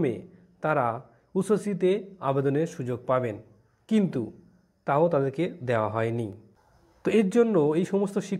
তারা উচ্ছ্বাসীতে আবেদনের সুযোগ পাবেন কিন্তু তাও তাদেরকে দেওয়া হয়নি তো এর জন্য এই সমস্ত